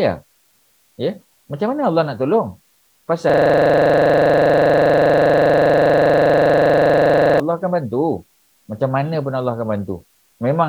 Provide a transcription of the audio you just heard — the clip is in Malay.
bayar ya macam mana Allah nak tolong pasal Allah akan bantu macam mana pun Allah akan bantu memang